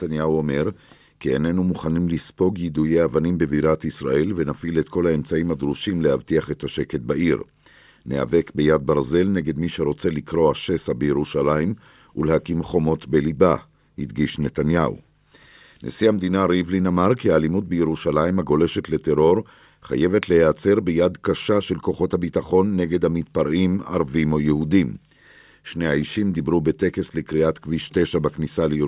נתניהו אומר כי איננו מוכנים לספוג יידויי אבנים בבירת ישראל ונפעיל את כל האמצעים הדרושים להבטיח את השקט בעיר. ניאבק ביד ברזל נגד מי שרוצה לקרוע שסע בירושלים ולהקים חומות בליבה, הדגיש נתניהו. נשיא המדינה ריבלין אמר כי האלימות בירושלים הגולשת לטרור חייבת להיעצר ביד קשה של כוחות הביטחון נגד המתפרעים, ערבים או יהודים. שני האישים דיברו בטקס לקריאת כביש 9 בכניסה